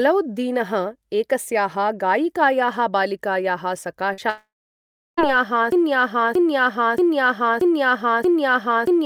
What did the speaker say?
अलौद् दीनः एकस्याः गायिकायाः बालिकायाः सकाशात् पद्मिन्याः चित्तूर्